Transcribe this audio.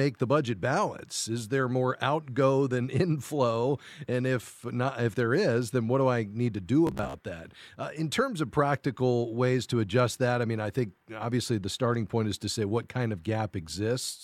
make the budget balance? Is there more outgo than inflow? And if not, if there is, then what do I need to do about that? Uh, in terms of practical ways to adjust that, I mean, I think obviously the starting point is to say what kind of gap exists